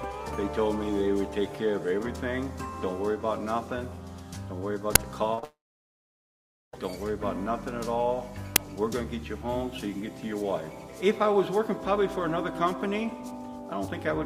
they told me they would take care of everything. Don't worry about nothing. Don't worry about the cost Don't worry about nothing at all. We're going to get you home so you can get to your wife. If I was working probably for another company, I don't think I would